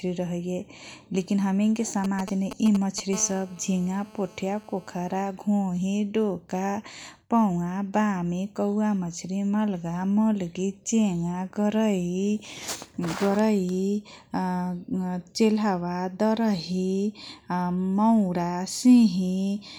सब रहैये लेकिन हमैनके समाजने यी मछरी सब झिङगा, पोठिया कोखरा, घोङगी, डोका, पौवा, बामी, मलगा, कौवा, मलगी, गरैइ, गरैइ या चेलवा, दर्ही, या मौरा, सिही,